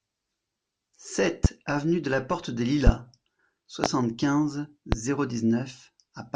sept aV DE LA PORTE DES LILAS, soixante-quinze, zéro dix-neuf à